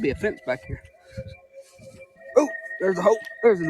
be a fence back here. Oh, there's a hole. There's